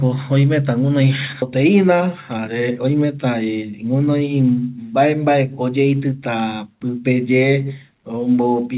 oimeta guƚnoi proteina jare oimetavi guinoi mbae mbaeko oyeitƚta pƚpeye ombopise